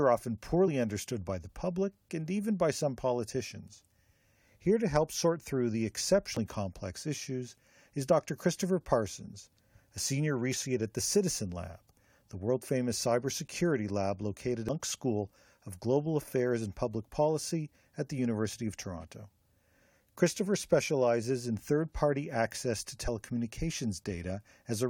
are often poorly understood by the public and even by some politicians. Here to help sort through the exceptionally complex issues is Dr. Christopher Parsons, a senior research associate at the Citizen Lab, the world famous cybersecurity lab located Munk School of Global Affairs and Public Policy at the University of Toronto. Christopher specializes in third party access to telecommunications data as a